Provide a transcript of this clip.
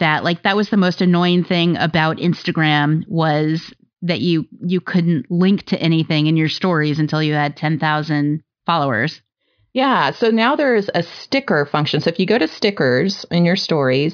that. Like that was the most annoying thing about Instagram was that you you couldn't link to anything in your stories until you had 10,000 followers. Yeah, so now there's a sticker function. So if you go to stickers in your stories